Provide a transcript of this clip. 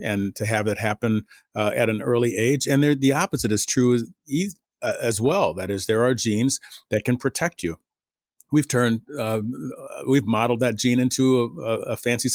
and to have it happen uh, at an early age. And there, the opposite is true as, uh, as well. That is, there are genes that can protect you we've turned uh, we've modeled that gene into a, a fancy